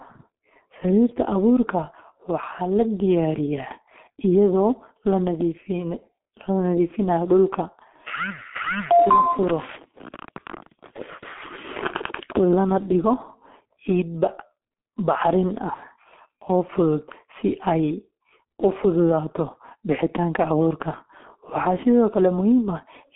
Sariirta abuurka waxaa la diyaariyaa iyadoo la nadiifiyo dhulka, la furo, lana dhigo ciid bacrin ah oo fudud si ay u fududaato bixitaanka abuurka. Waxaa sidoo kale muhiim ah